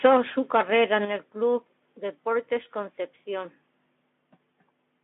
su carrera en el club Deportes Concepción.